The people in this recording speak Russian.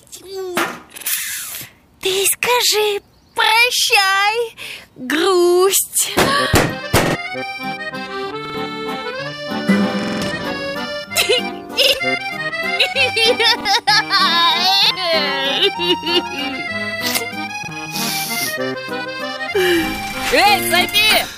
Ты скажи прощай, грусть. Эй, Софи,